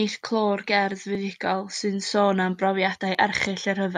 clo'r gerdd fuddugol sy'n sôn am brofiadau erchyll y